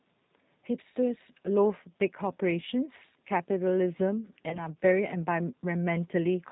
hipsters loath big corporations capitalism and are very environmentally